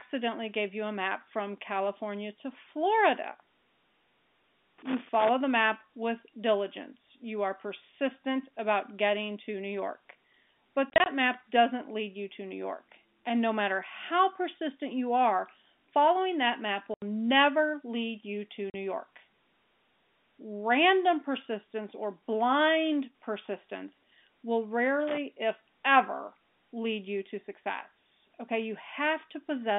accidentally gave you a map from California to Florida. You follow the map with diligence. You are persistent about getting to New York. But that map doesn't lead you to New York. And no matter how persistent you are, following that map will never lead you to New York. Random persistence or blind persistence will rarely, if ever, lead you to success. Okay, you have to possess